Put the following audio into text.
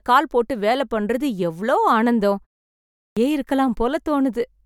கால் போட்டு வேல பண்றது எவ்ளோ ஆனந்தம்! இப்படியே இருக்கலாம் போல தோணுது.